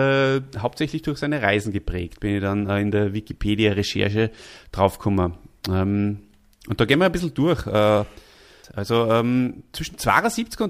äh, hauptsächlich durch seine Reisen geprägt, bin ich dann äh, in der Wikipedia-Recherche draufgekommen. Ähm, und da gehen wir ein bisschen durch. Äh, also ähm, zwischen 72 und